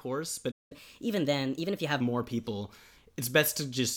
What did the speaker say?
course. But even then, even if you have more people, it's best to just